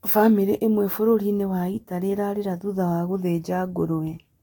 Famĩlĩ ĩmwe bũrũri-inĩ wa Italy ĩrarĩra thutha wa gũthĩnja ngũrwe